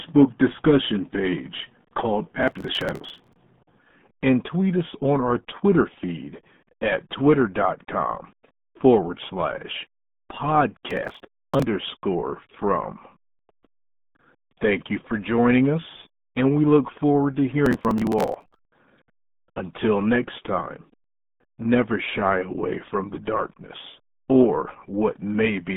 discussion page called After the Shadows. And tweet us on our Twitter feed at twitter.com forward slash podcast underscore from. Thank you for joining us, and we look forward to hearing from you all. Until next time, never shy away from the darkness or what may be